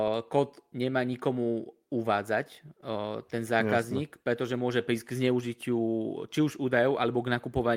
kód nemá nikomu uvádzať uh, ten zákazník, Jasne. pretože môže prísť k zneužitiu či už údajov alebo k nakupovaniu